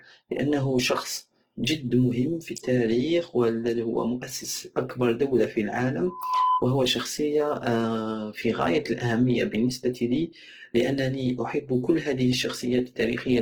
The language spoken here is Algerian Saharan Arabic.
لانه شخص جد مهم في التاريخ ومؤسس اكبر دولة في العالم وهو شخصية في غاية الاهمية بالنسبة لي لانني احب كل هده الشخصيات التاريخية